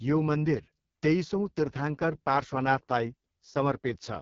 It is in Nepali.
यो मन्दिर तेइसौँ तीर्थाङ्कर पार्श्वनाथलाई समर्पित छ।